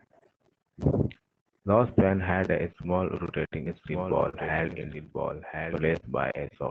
Loud's pen had a small rotating steel ball, held in place by a socket.